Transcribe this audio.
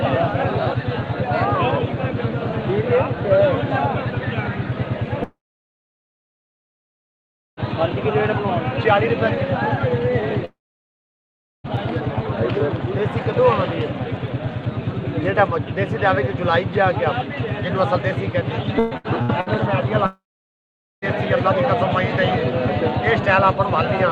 ਠੀਕ ਹੈ ਬੰਦ ਕੀ ਰੇਟ ਬਣਾਉਣਾ 40 ਰੁਪਏ ਦੇਸੀ ਕਦੋਂ ਆਉਂਦੀ ਹੈ ਜਿਹੜਾ ਦੇਸੀ ਦਾਵੇ ਆਵੇ ਜੁਲਾਈ ਜਾ ਕੇ ਜਿਹਨੂੰ ਅਸਲ ਦੇਸੀ ਕਹਿੰਦੇ ਐਵੇਂ ਮੈਂ ਆਈਡੀਆ ਲਾਈ ਦੇਸੀ ਅੱਲਾ ਦੀ ਕਸਮ ਆਈ ਤੇ ਇਹ ਸਟਾਈਲ ਆਪਣ ਵੱਲ ਨਹੀਂ